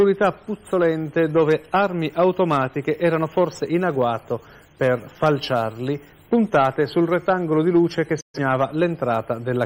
puzzolente dove armi automatiche erano forse in agguato per falciarli, puntate sul rettangolo di luce che segnava l'entrata della